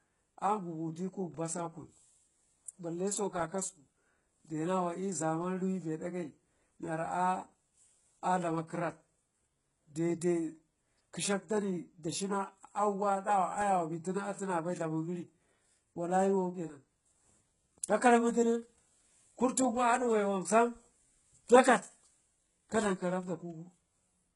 angumu di kun basa kun, balle so kakasku denaje be dagai a dlama gərat de de kəshak dani dashina augu a dawa ayawa be tunu atu nabai dlamin gəri wakwuyo kenan, ka karme din ƙurtum gu a duwayu wan zam dlakat kadlam karam dakugu